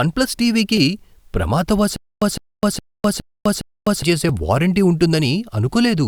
One plus టీవీకి ప్రమాదవశాత్తు చేసే వారంటీ ఉంటుందని అనుకోలేదు.